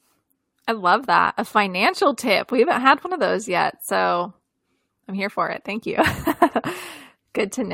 I love that. A financial tip. We haven't had one of those yet. So I'm here for it. Thank you. Good to